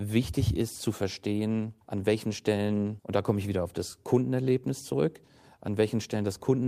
wichtig ist zu verstehen, an welchen Stellen, und da komme ich wieder auf das Kundenerlebnis zurück, an welchen Stellen das